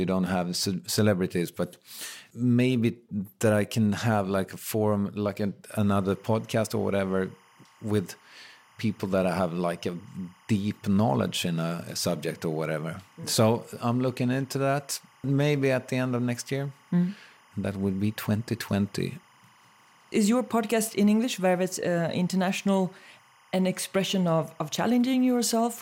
you don't have celebrities, but maybe that I can have like a forum, like another podcast or whatever, with people that I have like a deep knowledge in a, a subject or whatever. Mm. So I'm looking into that maybe at the end of next year. Mm. And that would be 2020. Is your podcast in English, Värvet's uh, International, an expression of, of challenging yourself